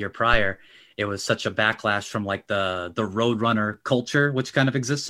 year prior it was such a backlash from like the the roadrunner culture which kind of existed